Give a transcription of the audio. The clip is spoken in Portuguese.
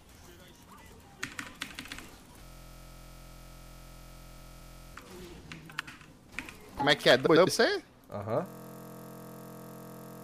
Como é que é? Double isso aí? Aham.